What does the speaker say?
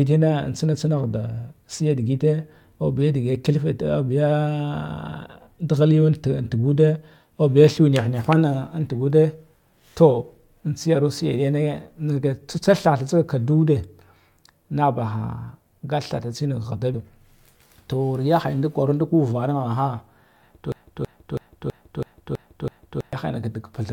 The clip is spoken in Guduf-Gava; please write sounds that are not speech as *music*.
begena an tsena tsena nghadda tseya digeta ahbeya de kilfe ahbeya *hesitation* deghal yan tugudah ahbeya luw nehnehana tughuɗa, toh an ansiyaru siya yaneh nevda sun thathah kunduɗe nahbaha ga thathan tsenah nghadda toh yahaya duk kwanuda duk uvara naha toh yahaya dek pighan